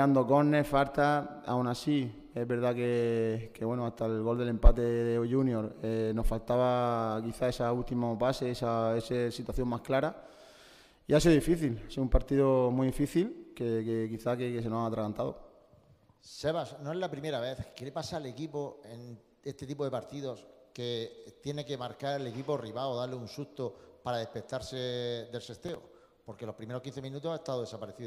generando cornes, faltas, aún así es verdad que, bueno, hasta el gol del empate de Junior eh, nos faltaba quizá esa último pase, esa, esa situación más clara. Y ha sido difícil, ha sido un partido muy difícil que, quizá que, se nos ha atragantado. Sebas, no es la primera vez. ¿Qué le pasa al equipo en este tipo de partidos que tiene que marcar el equipo rival o darle un susto para despertarse del sesteo? Porque los primeros 15 minutos ha estado desaparecido